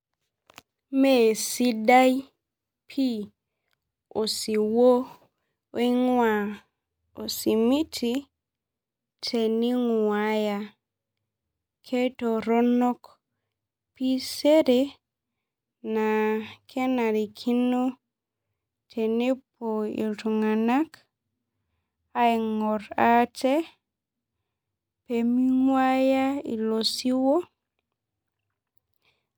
Mee sidai pii osiwuo oing'ua osimiti tening'uaya keitorronok pii sere naa kenarikino tenepuo iltung'anak aing'orr ate peming'uaya ilo siwuo